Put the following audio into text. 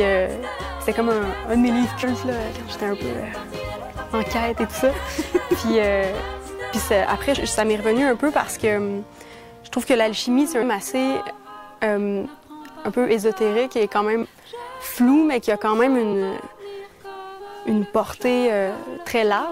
euh, c'était comme un, un, de mes livres là, quand j'étais un peu euh, en quête et tout ça. puis après, ça m'est revenu un peu parce que hum, je trouve que l'alchimie, c'est thème assez hum, un peu ésotérique et quand même flou, mais qui a quand même une, une portée très large.